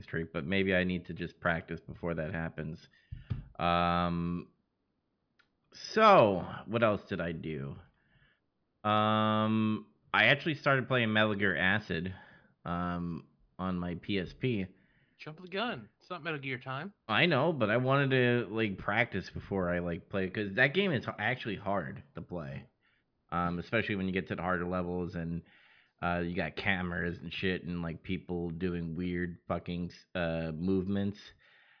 streak. But maybe I need to just practice before that happens. Um. So what else did I do? Um, I actually started playing Metal Gear Acid um, on my PSP. Jump the gun. It's not Metal Gear time. I know, but I wanted to like practice before I like play because that game is actually hard to play, um, especially when you get to the harder levels and uh, you got cameras and shit and like people doing weird fucking uh, movements